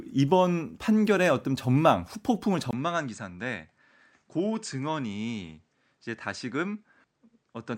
이번 판결의 어떤 전망, 후폭풍을 전망한 기사인데, 고 증언이 이제 다시금 어떤